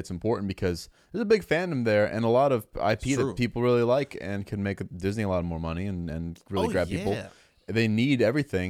it's important because there's a big fandom there and a lot of IP that people really like and can make Disney a lot more money and and really oh, grab yeah. people. They need everything.